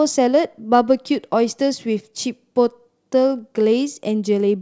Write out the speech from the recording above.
Salad Barbecued Oysters with Chipotle Glaze and Jalebi